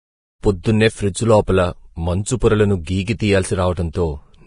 రోజూ పొద్దున్నే ఫ్రిజ్ లోపల మంచు పొరలను గీకి తియ్యాల్సి రావటంతో